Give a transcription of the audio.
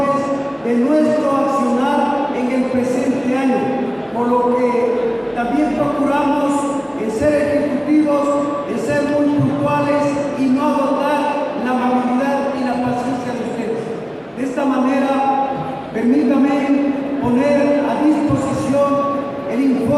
de nuestro Permítame poner a disposición el informe